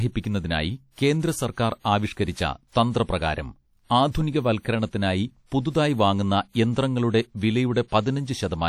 പ്രോത്സാഹിപ്പിക്കുന്നതിനായി കേന്ദ്രസർക്കാർ ആവിഷ്കരിച്ച തന്ത്ര പ്രകാരം ആധുനികവത്കരണത്തിനായി പുതുതായി വാങ്ങുന്ന യന്ത്രങ്ങളുടെ വിലയുടെ പതിനഞ്ച് ശതമാനം